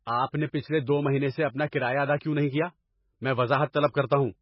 آپ نے پچھلے دو مہینوں سے اپنا کرایہ ادا کیوں نہیں کیا؟ میں وضاحت طلب کرتا ہوں۔